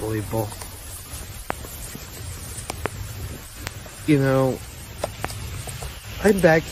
unbelievable. You know, I'm back